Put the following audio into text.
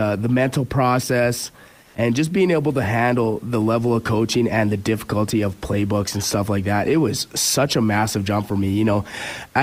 the mental process, and just being able to handle the level of coaching and the difficulty of playbooks and stuff like that, it was such a massive jump for me. You know,